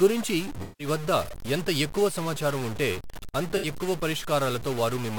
గురించి వద్ద ఎంత ఎక్కువ సమాచారం ఉంటే, అంత ఎక్కువ పరిష్కారాలతో వారు